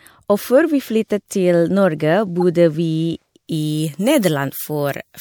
Og før vi flyttet til Norge, bodde vi i Nederland for